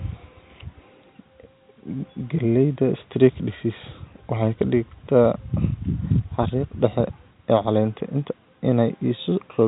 Galleyda Streak Disease waxay ka dhigtaa xariiqda dhexe ee caleenta inay isu